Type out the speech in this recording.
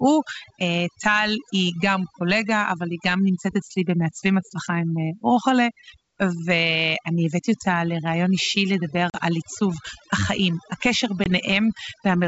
אה, טל היא גם קולגה, אבל היא גם נמצאת אצלי במעצבים הצלחה עם אה, רוחלה. ואני הבאתי אותה לראיון אישי לדבר על עיצוב החיים, הקשר ביניהם